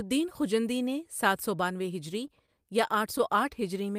الدین خجندی نے سات سو بانوے ہجری یا آٹھ سو آٹھ ہجری میں